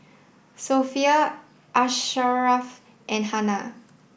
Sofea Asharaff and Hana